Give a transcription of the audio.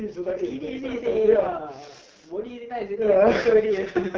already seh body already nice already macho already